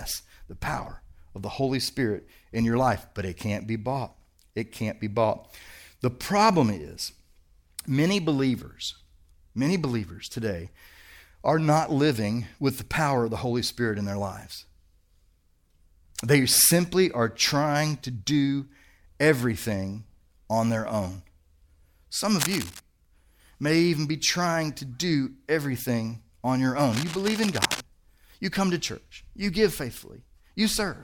the power of the Holy Spirit in your life, but it can't be bought. It can't be bought. The problem is, many believers, many believers today are not living with the power of the Holy Spirit in their lives. They simply are trying to do everything on their own. Some of you may even be trying to do everything on your own. You believe in God. You come to church. You give faithfully you serve.